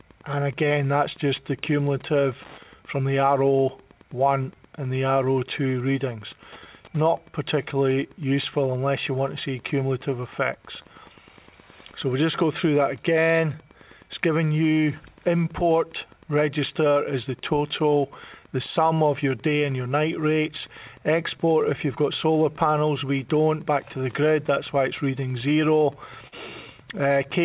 And again, that's just the cumulative from the RO1 and the RO2 readings. Not particularly useful unless you want to see cumulative effects. So we'll just go through that again. It's giving you import register is the total, the sum of your day and your night rates. Export, if you've got solar panels, we don't, back to the grid, that's why it's reading zero. Uh,